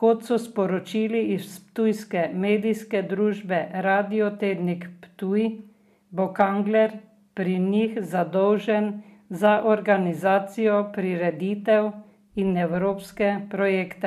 Kot so sporočili iz ptujske medijske družbe Radio Tednik Ptuj, bo Kangler pri njih zadolžen za organizacijo prireditev in evropske projekte.